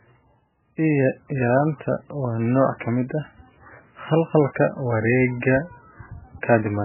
I yaraanta waa nooc ka mid ah khalkhalka wareegga kaadimareenka.